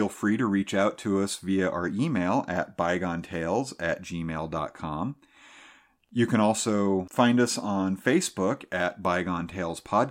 free to reach out to us via our email at bygonetales at gmail.com. You can also find us on Facebook at Bygone Tales